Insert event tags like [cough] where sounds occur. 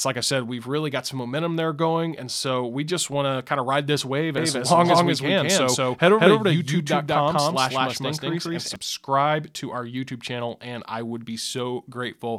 like I said, we've really got some momentum there going. And so we just want to kind of ride this wave as [laughs] long as we can. So head over to youtube.com slash must increase and subscribe to our YouTube channel. And I would be so grateful